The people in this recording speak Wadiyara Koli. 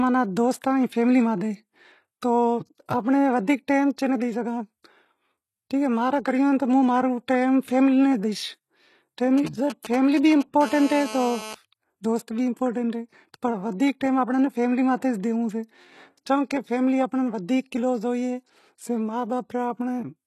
دوستاں آن فئملی ماتھے، تو آنپیں ودھیک ٹیم کے ناں ڈئی شگاں، موں تو ٹیم فئملی ناں ڈئیش، فئملی بھی امپارٹینٹ ایں تو دوست بھی امپارٹینٹ ایئں، پنڑ ودھیک ٹیم آپاں نیں فیملی ماتھے ڈینڑو سے، چمکہ فئملی آپاں نیں ودھیک کلوز ہوئیے، صرف ما باپ آنپڑا